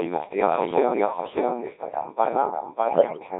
En la Dinastía Joseon, esta campana fue el